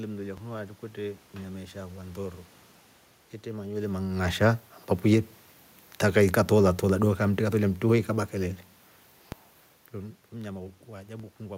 ajabu ngilemlolya kunuati kwete mnyama eshaawa ndooru yete manywele maang'asha, papuye yetaka ikatoola toola dooka ya mtri ikalolya mndu yekaba kelele mnyama wa ajabu